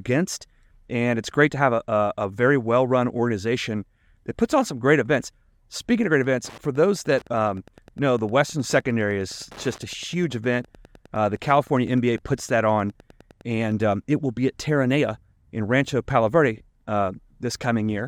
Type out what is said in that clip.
against. And it's great to have a, a, a very well run organization that puts on some great events. Speaking of great events, for those that um, know, the Western Secondary is just a huge event. Uh, the California MBA puts that on, and um, it will be at Terranea in Rancho Palo Verde uh, this coming year.